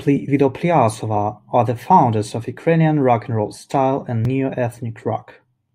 Vopli Vidopliasova are the founders of Ukrainian rock-n-roll style and neo-ethnic rock.